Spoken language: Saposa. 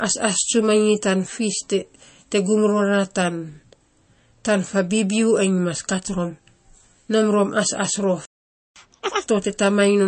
asas tsumanyi tan fis te gum rora tan fabibiu, ai mas kat rom, kat rom nom rom asas rof. Asas to te tamai non